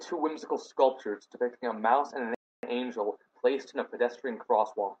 two whimsical sculptures depicting a mouse and an angel placed in a pedestrian crosswalk.